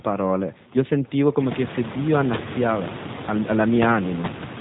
parole. Io sentivo come che se Dio annaffiava al, alla mia anima.